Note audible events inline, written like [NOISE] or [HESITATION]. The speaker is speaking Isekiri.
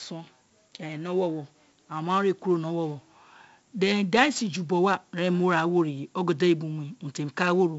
kuro [HESITATION] ni owowo ama re kuro ni owowo then di aghan ee si jubo wa, eren mo ra gharo o gedeyibo ti emi ka glo ro,